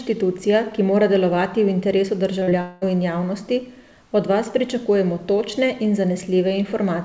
inštitucija, ki mora delovati v interesu državljanov in javnosti, od vas pričakujemo točne in zanesljive informacije.